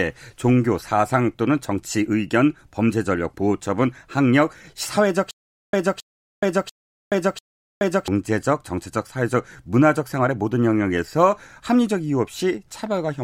종교, 사상 또는 정치 의견, 범죄 전력, 보호 처분, 학력, 사회적 경제적, 정체적, 사회적, 문화적 생활의 모든 영역에서 합리적 이유 없이 차별과